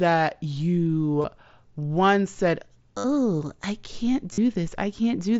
that you once said, oh, I can't do this. I can't do